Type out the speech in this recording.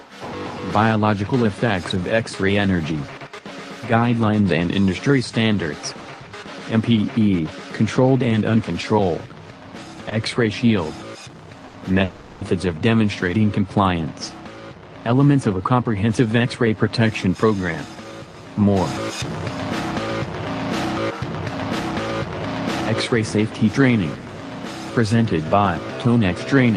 Biological effects of X-ray energy. Guidelines and industry standards. MPE, controlled and uncontrolled. X-ray shield. Methods of demonstrating compliance. Elements of a comprehensive X-ray protection program. More. X-ray safety training. Presented by Tonex Training.